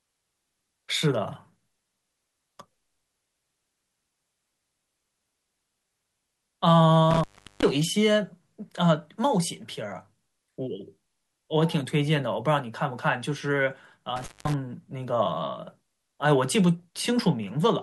是的，啊、一些呃冒险片儿，我挺推荐的。我不知道你看不看，就是啊、像那个，哎，我记不清楚名字了，